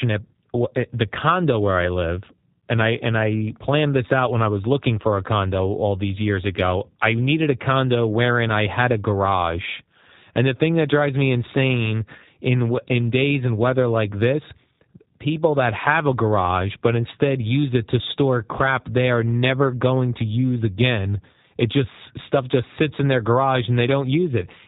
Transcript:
Eh, the condo where I live, and I and I planned this out when I was looking for a condo all these years ago. I needed a condo wherein I had a garage, and the thing that drives me insane in in days and weather like this people that have a garage but instead use it to store crap they are never going to use again. It just stuff just sits in their garage and they don't use it.